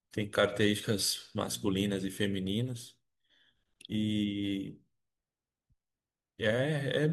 tem características masculinas e femininas. E é, é,